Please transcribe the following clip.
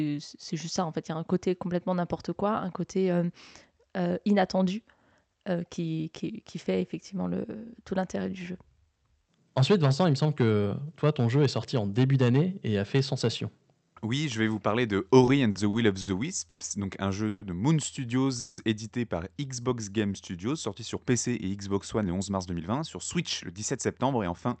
juste ça en fait. Il y a un côté complètement n'importe quoi, un côté euh, euh, inattendu qui, qui, fait effectivement le, tout l'intérêt du jeu. Ensuite, Vincent, il me semble que toi, ton jeu est sorti en début d'année et a fait sensation. Oui, je vais vous parler de Ori and the Will of the Wisps, donc un jeu de Moon Studios édité par Xbox Game Studios, sorti sur PC et Xbox One le 11 mars 2020, sur Switch le 17 septembre et enfin